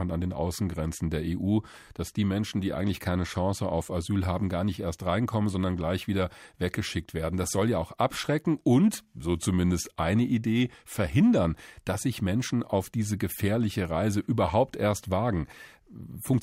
an den Außengrenzen der EU, dass die Menschen, die eigentlich keine Chance auf Asyl haben, gar nicht erst reinkommen, sondern gleich wieder weggeschickt werden. Das soll ja auch abschrecken und, so zumindest eine Idee, verhindern, dass sich Menschen auf diese gefährliche Reise überhaupt erst wagen.